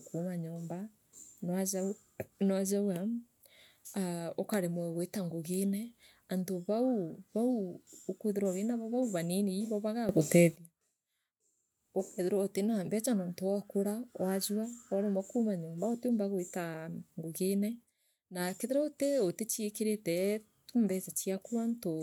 kuuma nyomba nwoajagua aa ukaremwa gwita ngugine antu bau bau ukwithirwa winako bau banini iboo bagagutethia uukethirwa utira mbecha antu ookura waajua waanemwa kuuma nyomba utiumba gwita ngugine naa keethirwa uti utichiikirite mbecha chiaku antu